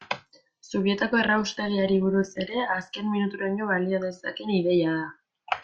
Zubietako erraustegiari buruz ere, azken minuturaino balio dezakeen ideia da.